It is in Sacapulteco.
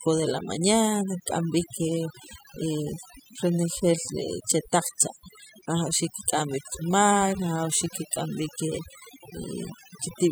de la mañana kik'am b''ik renejeel chetaq cha, kik'am b'iik ch'amaay, rajawxiik kik'am b'iik ke